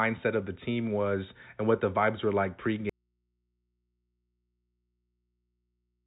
mindset of the team was, and what the vibes were like pregame